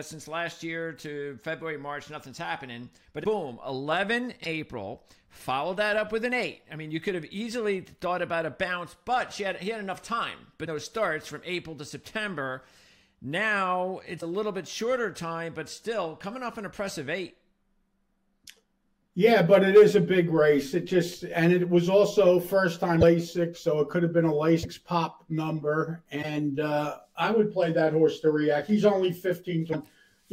since last year to February, March, nothing's happening. But boom, 11 in April. Followed that up with an eight. I mean, you could have easily thought about a bounce, but she had, he had enough time between those starts from April to September. Now it's a little bit shorter time, but still coming off an impressive eight. Yeah, but it is a big race. It just and it was also first time Lasix, so it could have been a Lasix pop number. And uh, I would play that horse to react. He's only fifteen to one.